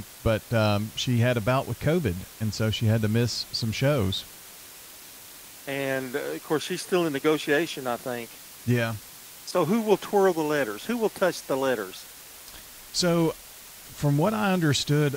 But um, she had a bout with COVID, and so she had to miss some shows. And uh, of course, she's still in negotiation, I think. Yeah. So who will twirl the letters? Who will touch the letters? So, from what I understood